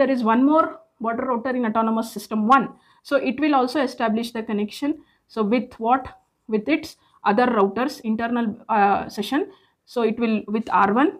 there is one more border router in autonomous system 1. So it will also establish the connection. So with what? With its other routers internal uh, session. So it will with R1